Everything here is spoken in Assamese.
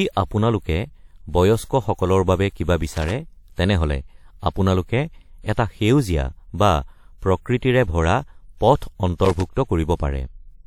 আপোনালোকে বয়স্ক সকলৰ বাবে কিবা বিচাৰে, তেনেহ’লে আপোনালোকে এটা সেউজীয়া বা প্ৰকৃতিৰে ভৰা পথ অন্তৰ্ভুক্ত কৰিব পাৰে।